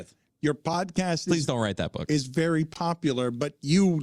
your podcast Please is, don't write that book. is very popular, but you